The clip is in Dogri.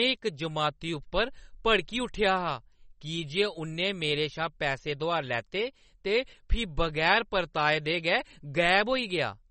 इक जमाती उप्पर भड़की उट्ठेआ हा की जे उʼन्नै मेरे शा पैसे दुहार लैते ते फ्ही बगैर परताए दे गै गायब होई गेआ।